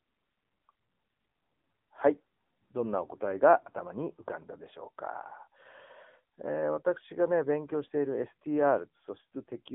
はい。どんなお答えが頭に浮かんだでしょうか。えー、私がね、勉強している STR 素質適